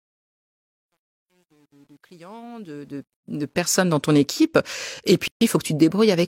on te confie de plus en plus de, clients, de, de personnes dans ton équipe, et puis il faut que tu te débrouilles avec